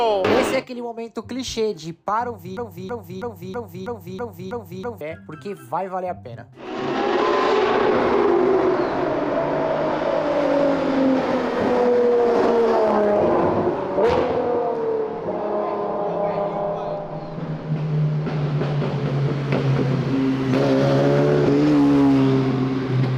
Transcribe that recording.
Esse é aquele momento clichê de para o vídeo, tiver, porque vai valer a pena.